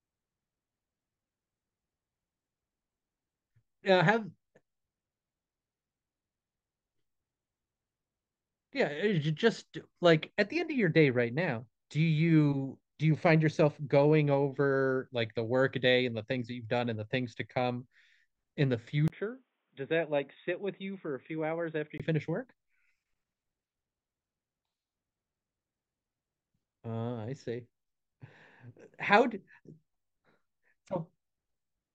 Uh, have Yeah, it- j- just like at the end of your day right now, do you do you find yourself going over like the work day and the things that you've done and the things to come in the future? Does that like sit with you for a few hours after you finish work? Uh, I see. How d so